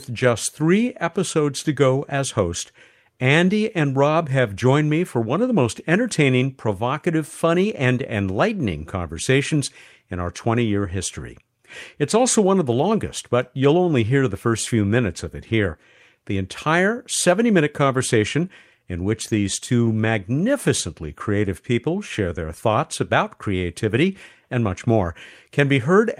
just three episodes to go as host, Andy and Rob have joined me for one of the most entertaining, provocative, funny, and enlightening conversations in our 20 year history. It's also one of the longest, but you'll only hear the first few minutes of it here. The entire 70 minute conversation, in which these two magnificently creative people share their thoughts about creativity and much more, can be heard